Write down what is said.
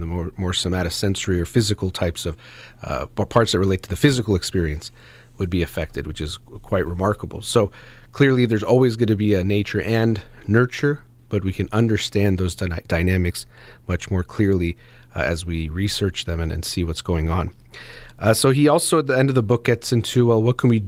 more, more somatosensory or physical types of uh, parts that relate to the physical experience would be affected, which is quite remarkable. So clearly, there's always going to be a nature and nurture, but we can understand those dynamics much more clearly uh, as we research them and, and see what's going on. Uh, so he also at the end of the book gets into well, what can we